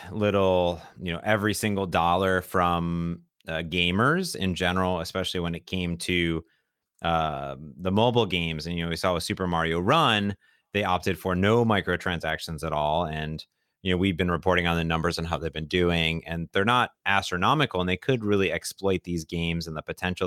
little, you know, every single dollar from uh, gamers in general, especially when it came to uh, the mobile games. And you know, we saw with Super Mario Run, they opted for no microtransactions at all, and you know we've been reporting on the numbers and how they've been doing and they're not astronomical and they could really exploit these games and the potential